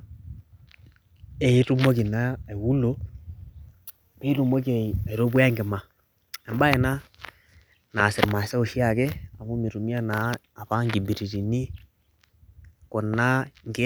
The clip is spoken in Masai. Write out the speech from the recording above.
itumoki naa aulo pitumoki aitopuaa enkima. Ebae ena naas irmaasai oshiake amu mitumia naa apa nkibiritini, kuna